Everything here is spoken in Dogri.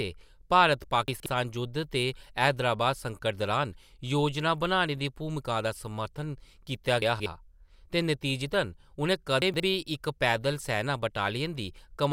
दे भारत-पाकिस्तान जुद्ध ते हैदराबाद संकट दुरान योजना बनाने दी भूमिका दा समर्थन कीता गेआ हा, ते नतीजतन, उʼनें कदें बी इक पैदल सैना बटालियन दी